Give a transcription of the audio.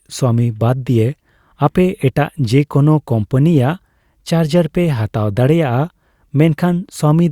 ᱥᱟᱣᱢᱤ ᱵᱟᱫ ᱫᱤᱭᱮ ᱟᱯᱮ ᱮᱴᱟᱜ ᱡᱮ ᱠᱳᱱᱳ ᱠᱳᱢᱯᱟᱱᱤᱭᱟᱜ ᱪᱟᱨᱡᱟᱨ ᱯᱮ ᱦᱟᱛᱟᱣ ᱫᱟᱲᱮᱭᱟᱜᱼᱟ ᱢᱮᱱᱠᱷᱟᱱ ᱥᱟᱣᱢᱤ